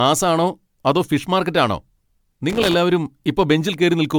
ക്ലാസാണോ അതോ ഫിഷ് മാർക്കറ്റാണോ? നിങ്ങളെല്ലാരും ഇപ്പോ ബെഞ്ചിൽ കേറി നിൽക്കൂ!